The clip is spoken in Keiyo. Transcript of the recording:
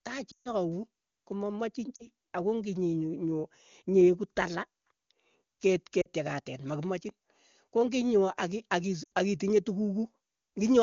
ta kauu, komamachin ako ng'inyiny nyo, nyeeku tala, ke- ketyekaten, ma- mamakimachin, ko ng'inyo aki- aki- akitinye tukuuk kuk. ng'inyo